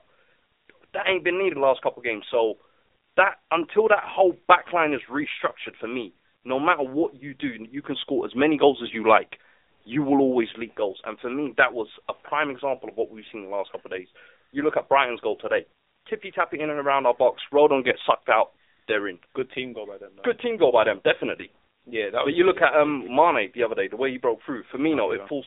that ain't been needed last couple games. So that until that whole backline is restructured for me, no matter what you do, you can score as many goals as you like. You will always leak goals. And for me, that was a prime example of what we've seen the last couple of days. You look at Brighton's goal today. Tippy tappy in and around our box. Rodon gets sucked out. They're in. Good team goal by them. Though. Good team goal by them, definitely. Yeah, that But you look good. at um Mane the other day, the way he broke through. Firmino, oh, yeah. it falls